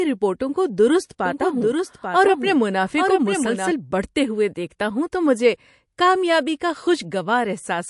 رپورٹوں کو درست پاتا ہوں اور اپنے منافع کو مسلسل بڑھتے ہوئے دیکھتا ہوں تو مجھے کامیابی کا خوشگوار احساس